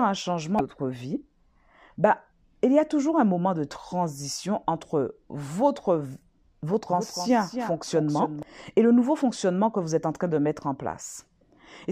un changement notre vie, bah, il y a toujours un moment de transition entre votre, votre ancien fonctionnement et le nouveau fonctionnement que vous êtes en train de mettre en place. Et